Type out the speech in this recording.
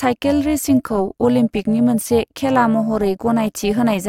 cycle रेसिंखौ अलिम्पिकनि मोनसे खेला महरै गनायथि होनाय